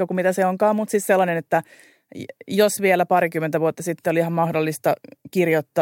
kuin mitä se onkaan, mutta siis sellainen, että jos vielä parikymmentä vuotta sitten oli ihan mahdollista kirjoittaa